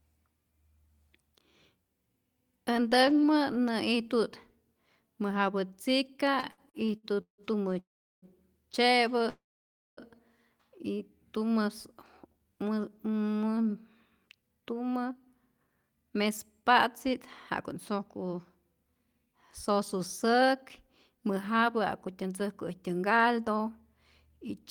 Äj ntäkmä nä'ijtu't mäjapä tzika' ijtu tumä tzye'pä, ijtu tumä mä mä tumä mespa'tzi ja'ku't sosu sosu säk, mäjapä ja'kutyä ntzäjku äjtyä ngaldo y